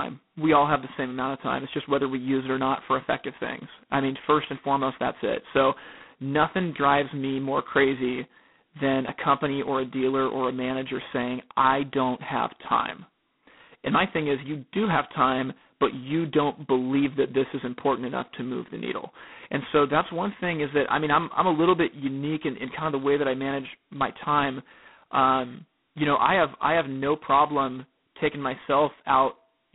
time. We all have the same amount of time. It's just whether we use it or not for effective things. I mean, first and foremost, that's it. So, nothing drives me more crazy than a company or a dealer or a manager saying, I don't have time. And my thing is, you do have time, but you don't believe that this is important enough to move the needle. And so that's one thing is that, I mean, I'm, I'm a little bit unique in, in kind of the way that I manage my time. Um, you know, I have, I have no problem taking myself out,